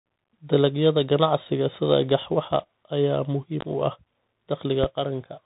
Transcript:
Dalagyada ganacsiga sida qaxwaha ayaa muhiim u ah dakhliga qaranka.